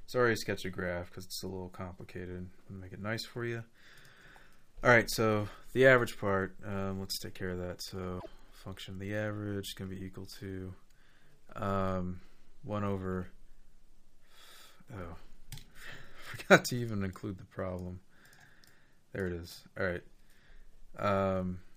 Sorry, sketch a graph because it's a little complicated. i make it nice for you. All right, so the average part, um, let's take care of that. So function of the average is going to be equal to um, 1 over, oh, forgot to even include the problem. There it is. All right. Um,